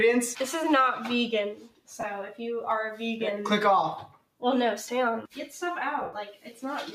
ingredients? This is not vegan, so if you are vegan... Yeah, uh, click off. Well, no, stay on. Get stuff out. Like, it's not